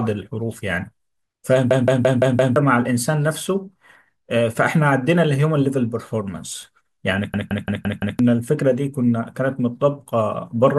الحروف يعني فاهم مع الإنسان نفسه آه، فإحنا عدينا لهيومن ليفل بيرفورمانس يعني كنا الفكرة دي كنا كانت مطبقة بره